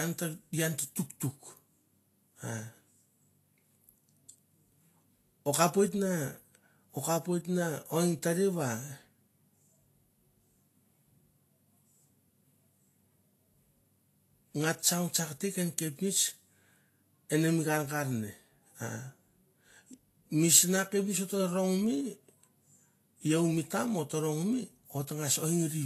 ian ta ian ta tuktuk a a kapoit na o kapoit na ong tare va ngat tsang vatsak te ken kepnets ene mi gargar ne, ah misna kepnets ot ta rongme iau mi tam ot ta rongme o tangas oi